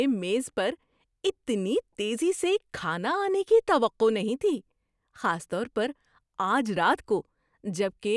میز پر اتنی تیزی سے کھانا آنے کی توقع نہیں تھی، خاص طور پر آج رات کو جب کہ